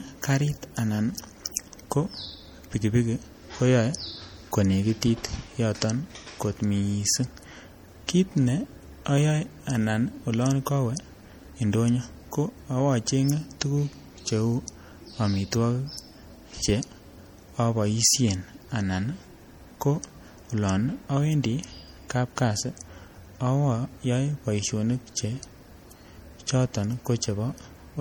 karit anan ko pikipiki koyoe konekitit yoton kot mising, kiit ne oyoe anan olon kowee indonyo ko awo chenge tukuk cheuu amitwokik che oboishen anan ko olon owendi kapkasi awoo yoe boishonik che choton ko chebo